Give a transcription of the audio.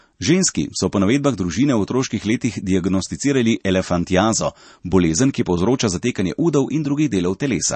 Ženski so po navedbah družine v otroških letih diagnosticirali elefantiazo, bolezen, ki povzroča zatekanje udov in drugih delov telesa.